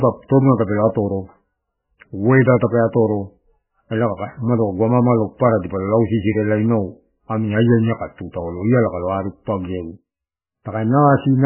ota turana tepelo atoro weda tepe atoro ela umado agu ammamalo papara dipalo lao sisiri elai inau amini aiari ai kae tu taolo, iala kalo aruu papagi egu. Taka nasii,